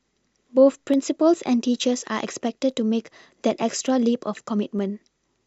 both principals and teachers are expected to make that extra leap of commitment